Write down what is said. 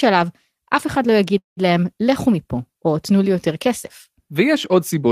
שלב אף אחד לא יגיד להם, לכו מפה, או תנו לי יותר כסף. ויש עוד סיבות